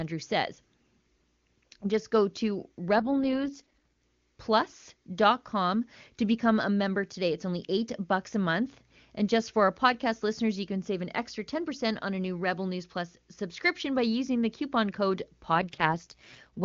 Andrew Says. Just go to rebelnewsplus.com to become a member today. It's only eight bucks a month. And just for our podcast listeners, you can save an extra 10% on a new Rebel News Plus subscription by using the coupon code PODCAST when